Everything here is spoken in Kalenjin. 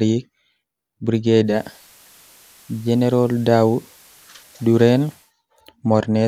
Brigadier Ge�eral Dau Duur, en mornetab